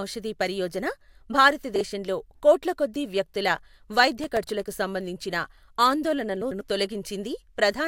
ఔషధి పరియోజన భారతదేశంలో కోట్ల కొద్దీ వ్యక్తుల వైద్యఖర్చులకు సంబంధించిన ఆందోళనలను తొలగించింది ప్రధాన